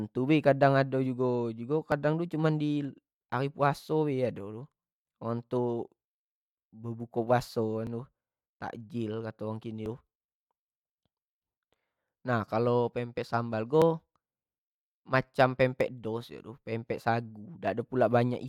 tertentu bae kadang ado, kadang tu jugo ado di hari puaso bae ado tu, untuk bebuko puaso kadang gitu, takjil kato orang kini tu, nah kalo pempek sambal, macam pempek dos dio tu macam pempek sagu dak ado pulak banyak